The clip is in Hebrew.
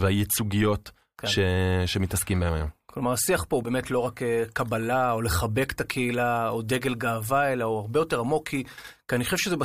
והייצוגיות כן. ש, שמתעסקים בהם היום. כלומר השיח פה הוא באמת לא רק אה, קבלה או לחבק את הקהילה או דגל גאווה אלא הוא הרבה יותר עמוק כי, כי אני חושב שזה